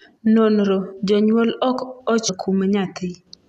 nonro: jonyuol ok ochuno kum nyathi